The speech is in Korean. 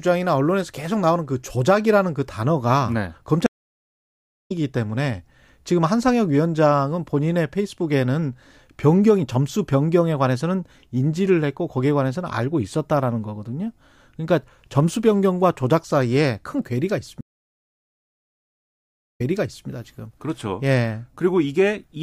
주장이나 언론에서 계속 나오는 그 조작이라는 그 단어가 네. 검찰 주장이기 때문에 지금 한상혁 위원장은 본인의 페이스북에는 변경이 점수 변경에 관해서는 인지를 했고 거기에 관해서는 알고 있었다라는 거거든요. 그러니까 점수 변경과 조작 사이에 큰 괴리가 있습니다 지금. 그렇죠. 예. 그리고 이게